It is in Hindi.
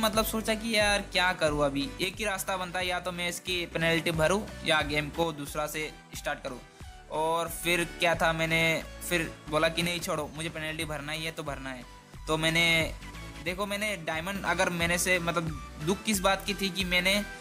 मतलब सोचा कि यार क्या करूँ अभी एक ही रास्ता बनता है या तो मैं इसकी पेनल्टी भरूँ या गेम को दूसरा से स्टार्ट करूँ और फिर क्या था मैंने फिर बोला कि नहीं छोड़ो मुझे पेनल्टी भरना ही है तो भरना है तो मैंने देखो मैंने डायमंड अगर मैंने से मतलब दुख किस बात की थी कि मैंने